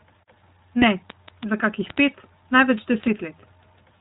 Ne, za kakih pet, največ deset let.